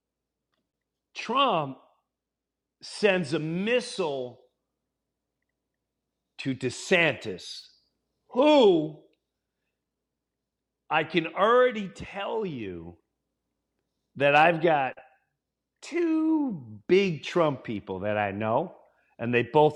Trump sends a missile to DeSantis, who I can already tell you that I've got two big Trump people that I know, and they both